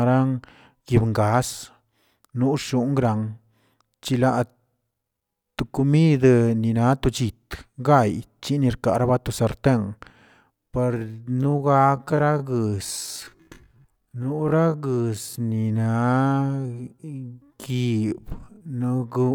noran yon gass, wxon gran chilaa to komidə nina to chit gayꞌ chini rkara bato sarten par nogakra goss, nora goss nina nkiwb no gow